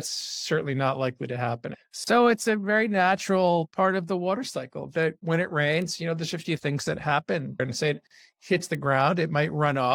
certainly not likely to happen. So it's a very natural part of the water cycle that when it rains, you know, there's a few things that happen. And say it hits the ground, it might run